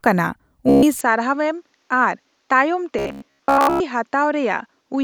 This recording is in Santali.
ᱠᱟᱱᱟ, ᱩᱱᱤ ᱥᱟᱨᱦᱟᱣ ᱮᱢ ᱟᱨ ᱛᱟᱭᱚᱢᱛᱮ ᱯᱟᱣᱲᱤᱦᱟᱛᱟᱣ ᱨᱮᱭᱟᱜ